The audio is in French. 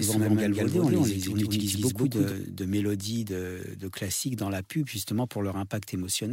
souvent même galvaudé. On, utilise beaucoup de, mélodies, de, classiques dans la pub, justement pour leur impact émotionnel.